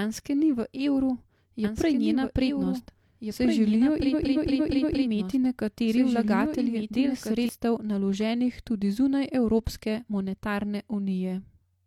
Danske ni v evru, je prej njena prednost, saj želijo imeti nekateri vlagatelji del sredstev naloženih tudi zunaj evropske monetarne unije.